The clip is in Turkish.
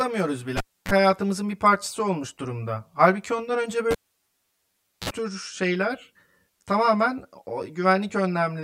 sorgulamıyoruz bile. hayatımızın bir parçası olmuş durumda. Halbuki ondan önce böyle tür şeyler tamamen güvenlik önlemleri